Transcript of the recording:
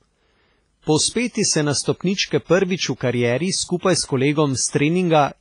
Povzpeti se na stopničke prvič v karieri skupaj s kolegom s treninga